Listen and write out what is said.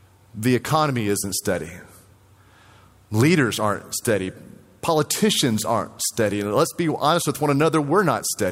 The economy isn't steady. Leaders aren't steady. Politicians aren't steady. And let's be honest with one another, we're not steady.